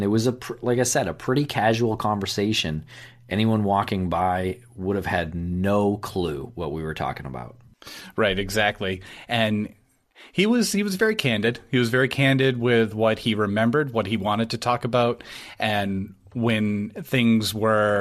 it was a, pr- like I said, a pretty casual conversation. Anyone walking by would have had no clue what we were talking about. Right, exactly. And he was he was very candid. He was very candid with what he remembered, what he wanted to talk about, and when things were